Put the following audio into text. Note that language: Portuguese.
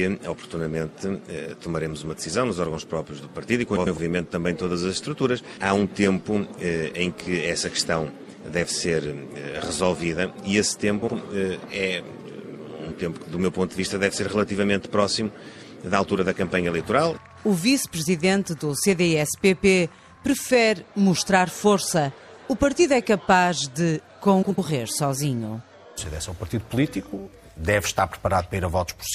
eh, oportunamente tomaremos uma decisão nos órgãos próprios do partido e com envolvimento também de todas as estruturas. Há um tempo em que essa questão deve ser eh, resolvida e esse tempo eh, é um tempo que, do meu ponto de vista, deve ser relativamente próximo da altura da campanha eleitoral. O vice-presidente do CDS-PP prefere mostrar força. O partido é capaz de concorrer sozinho. O CDS é um partido político, deve estar preparado para ir a votos por si,